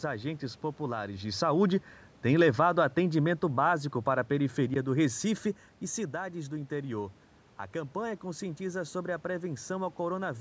agentes populares de saúde têm levado atendimento básico para a periferia do Recife e cidades do interior. A campanha conscientiza sobre a prevenção ao coronavírus,